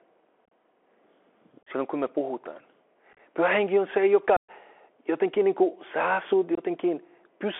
Silloin kun me puhutaan. Pyhä henki on se, joka jotenkin niin kuin saa sinut jotenkin